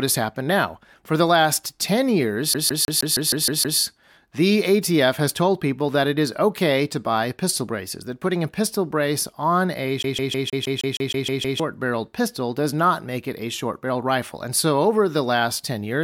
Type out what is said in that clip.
has happened now. For the last 10 years, the ATF has told people that it is okay to buy pistol braces, that putting a pistol brace on a short barreled pistol does not make it a short barreled rifle. And so, over the last 10 years,